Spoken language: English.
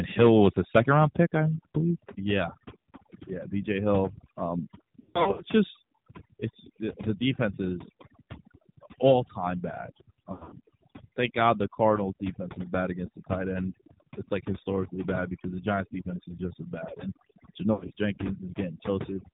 Hill was the second round pick, I believe. Yeah. Yeah, BJ Hill. Um, you know, it's just it's uh, the defense is all time bad. Um, thank God the Cardinals defense is bad against the tight end. It's like historically bad because the Giants defense is just as bad and Janoris Jenkins is getting toasted.